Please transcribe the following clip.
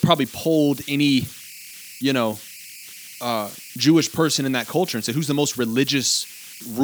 probably polled any you know uh, jewish person in that culture and said who's the most religious